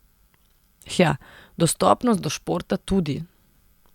Hja, dostopnost do športa tudi.